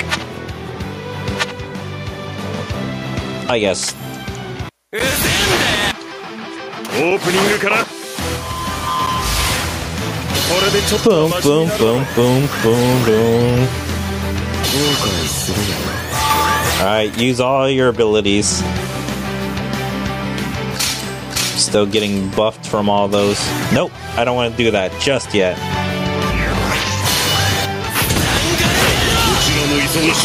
I guess. Boom, boom, boom, boom, boom, boom. Alright, use all your abilities. Still getting buffed from all those. Nope, I don't want to do that just yet.